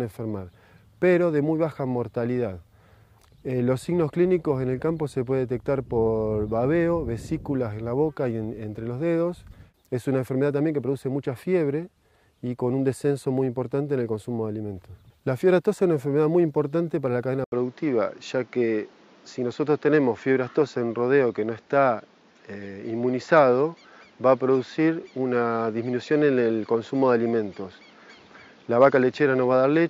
a enfermar, pero de muy baja mortalidad. Eh, los signos clínicos en el campo se puede detectar por babeo, vesículas en la boca y entre los dedos. Es una enfermedad también que produce mucha fiebre y con un descenso muy importante en el consumo de alimentos. La fiebre astosa es una enfermedad muy importante para la cadena productiva, ya que si nosotros tenemos fiebre astosa en rodeo que no está eh, inmunizado, va a producir una disminución en el consumo de alimentos la vaca lechera no va a dar